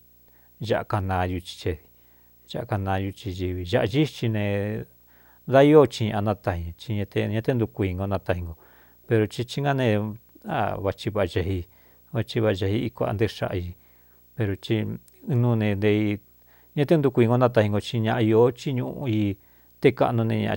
aꞌa kanaañu i e aꞌkanañú csi ivi ñāꞌa ñíxi ne da íó chi ñāꞌa nátajin ña i ñña te ntu kuigu o natáji nko peru ti hi ngá nea vachi vaꞌa che i vachi vaá cai íkuāꞌa nté xaꞌa i peru ci ɨn nuu ne nte i ña te ntukuingo nátaji nko ci ñaꞌa īó chi ñuꞌu i te kaꞌnu ne ñaꞌa